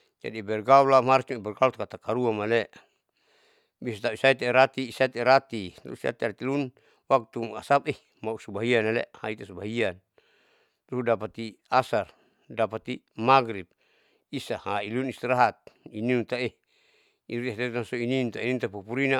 jadi bergaul am harus jang taka takaruang male'e. Bisa usati irati usati irati waktu asapa eh mau subahiyan ale aitu subahian ludapti ashar, dapati magrib, isya iluni istrahat iniun tau e iniun tau popurina